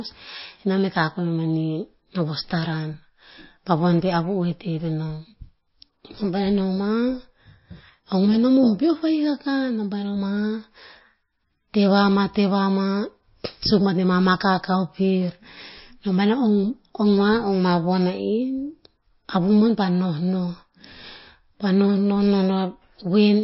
nom e kakoe ama manih a vostaran, pah von peh avu oeteh peh nom. Nom pa'eh noma, ong mah nom he o beoh vahik akah, nom pah noma, teva mah, teva mah, suk bat nemah mah kakao pir. Nom paena ong mah, ong mah von a'i, avu mon pa nohnoh. Pah nohnoh, nohnoh a voe